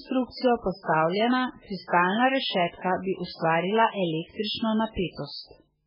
konstrukcijo postavljena kristalna rešetka, bi ustvarila električno napetost.